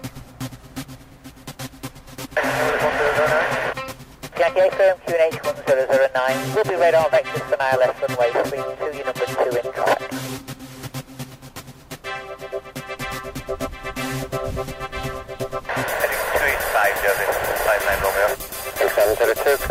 Gate firm QNH1009. We'll be radar vectors for ILS runway than way 32, your number 2 in contact. Third